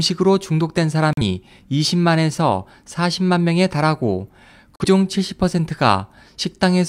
음식으로 중독된 사람이 20만에서 40만 명에 달하고 그중 70%가 식당에서